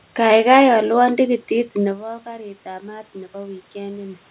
Kagaigai alwon tikitit nepo karit ap maat nepo wikend ini